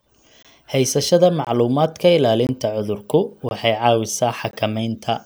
Haysashada macluumaadka ilaalinta cudurku waxay caawisaa xakamaynta.